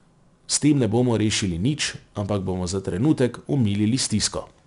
S tem ne bomo rešili nič, ampak bomo za trenutek omilili stisko.